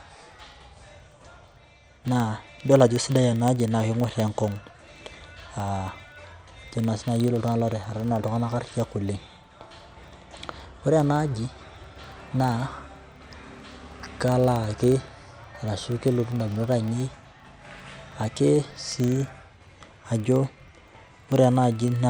naa edol Ajo sidai enaa aji naa kenyor enkongu ore iltung'ana otesheta naa iltung'ana ariyiak otesheta oleng ore ena aji naa kelotu edamunot ainei ake sii Ajo ore ena enaaji naa